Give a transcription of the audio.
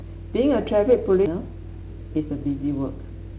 being a Traffic Police China is busy work